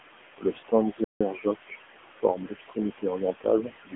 Le Stanser Joch forme l'extrémité orientale du